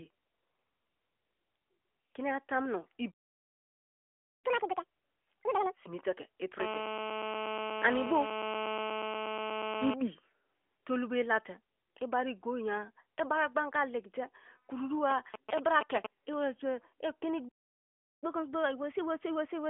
riye kiniyana tamuno ibomate gote biobele me sime te ke ipirite ani bo ibi tolu bo ilate i bari ijom ya i bari gbari anga legite kururu-a i bra ke iweriso iweriso